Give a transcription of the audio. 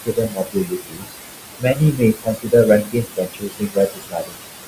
student mobility many may consider rankings when choosing where to study